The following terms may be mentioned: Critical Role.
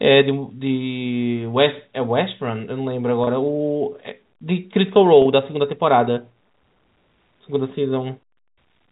É, de, de West, é West Run? Eu não lembro agora. O, é, de Critical Role, da segunda temporada. Segunda season.